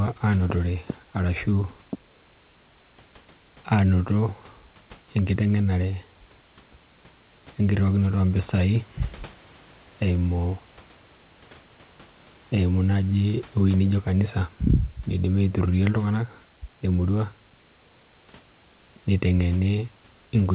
anotore arashu anoto engiteng' enare egierokinoto ompisai eimu eimu naji ewuei naijo kanisa naidimi aiturhurhie iltung'anak lemurua niteng'eni